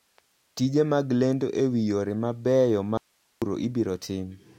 Tije mag lendo e wi yore mabeyo mag ibiro tim.